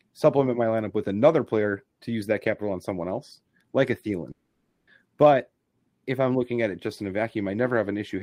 supplement my lineup with another player to use that capital on someone else, like a Thielen. But if I'm looking at it just in a vacuum, I never have an issue